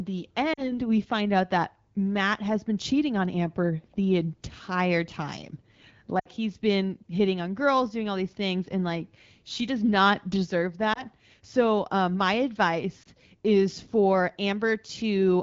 the end, we find out that Matt has been cheating on Amber the entire time. Like he's been hitting on girls, doing all these things, and like she does not deserve that. So uh, my advice is for Amber to